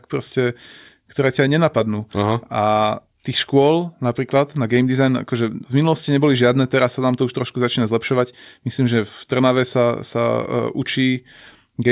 proste, ktoré ťa nenapadnú. Aha. A tých škôl napríklad na game design, akože v minulosti neboli žiadne, teraz sa nám to už trošku začína zlepšovať. Myslím, že v Trnave sa, sa uh, učí game